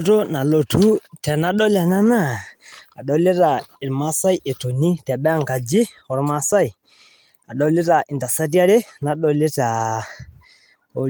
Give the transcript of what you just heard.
nalotu indamunot naa kadoolta irmaasae loogira aatoni teboo nadoolta enkaji tenebo